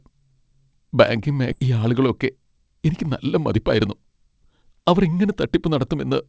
banking ഈ ആളുകളെ ഒക്കെ എനിക്ക് നല്ല മതിപ്പായിരുന്നു, അവർ ഇങ്ങനെ തട്ടിപ്പ് നടത്തും എന്ന്